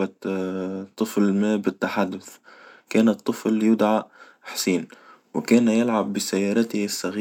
طفل ما بالتحدث كان الطفل يدعى حسين وكان يلعب بسيارته الصغيرة